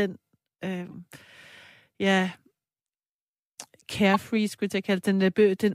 den, øh, ja, carefree, skulle jeg kalde den, øh, den